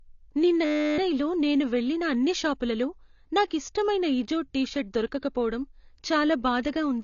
నిన్న చెన్నైలో నేను వెళ్లిన అన్ని షాపులలో, నాకు ఇష్టమైన ఇజోడ్ టీ షర్టు దొరకకపోవటం చాలా బాధగా ఉంది.